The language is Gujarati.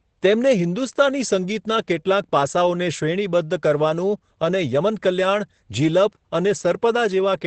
તેમને હિન્દુસ્તાની સંગીતનાં કેટલાંક પાસાંઓને શ્રેણીબદ્ધ કરવાનું અને યમન કલ્યાણ, ઝીલફ અને સર્પદા જેવા